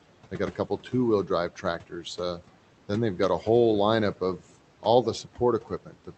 They got a couple two-wheel drive tractors. Uh, then they've got a whole lineup of all the support equipment: the